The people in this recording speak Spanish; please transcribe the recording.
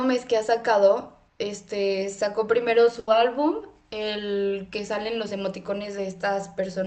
álbumes que ha sacado, este, sacó primero su álbum, el que salen los emoticones de estas personas